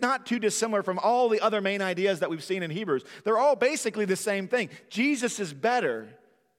not too dissimilar from all the other main ideas that we've seen in Hebrews. They're all basically the same thing. Jesus is better.